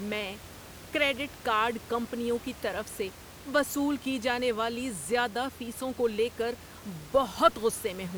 میں credit card کمپنیوں کی طرف سے وصول کی جانے والی زیادہ فیسوں کو لے کر بہت غصے میں ہوں۔